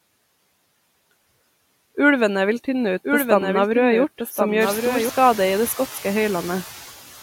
Ulvene vil tynne ut bestanden av rødhjort, som gjør stor skade i det skotske høylandet.